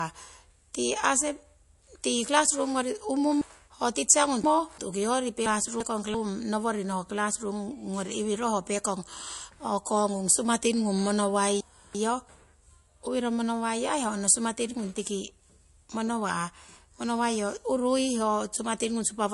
tii classroom gori uhmumo ho teachgung tuki hoyori pekong classroom ngung noworino hopekong sumating gung monowaiyo ewiro aii ho sumatin gung aii. Tiki urui aii hosumatin gung